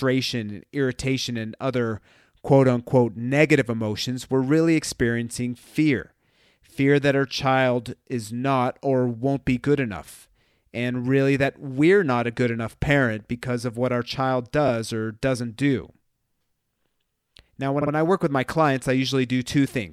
frustration and irritation and other quote unquote negative emotions, we're really experiencing fear fear that our child is not or won't be good enough, and really that we're not a good enough parent because of what our child does or doesn't do. Now, when I work with my clients, I usually do two things.